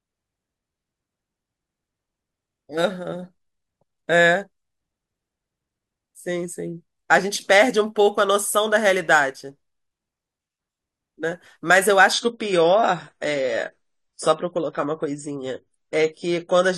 Aham. É, sim, sim. A gente perde um pouco a noção da realidade, né? Mas eu acho que o pior é, só para eu colocar uma coisinha, é que quando a